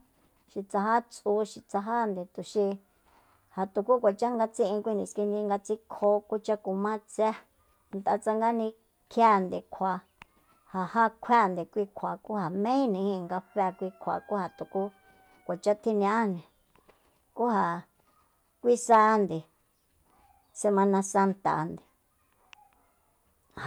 xi tsaja tsú xi tsajande tuxi ja tuku kuacha nga tsi'in kui niskindi nga tsikjo kucha kumá tsé ngat'a tsanga nikjiende kjua ja já kjuende kui kjua kú ja mejinjnijin nga fe kui kjua ku ja tukú kuacha tjiña'ajni ku ja kui sajande semanasantande